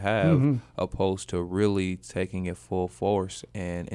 have, mm-hmm. opposed to really taking it full force and